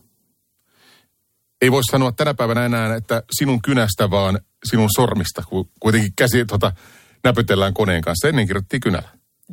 Ei voi sanoa tänä päivänä enää, että sinun kynästä, vaan sinun sormista, kun kuitenkin käsi tuota, näpytellään koneen kanssa. Ennen kirjoittiin kynällä.